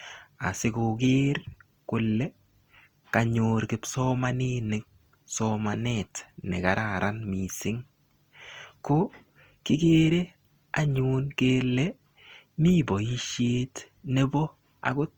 asikoker kole kanyor kipsomaninik somanet ne kararan mising ko kikere kele mi boishet nebo akot